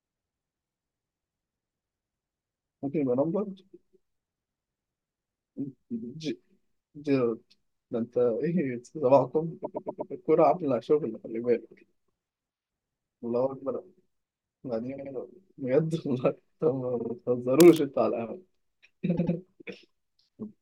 ممكن يبقى لامبرد؟ ج- جيرارد ده أنت إيه صباحكم الكورة عاملة شغل خلي بالك الله أكبر يعني بجد والله طب ما تهزروش أنتوا على